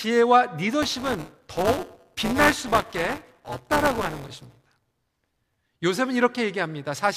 지혜와 리더십은 더욱 빛날 수밖에 없다라고 하는 것입니다. 요셉은 이렇게 얘기합니다.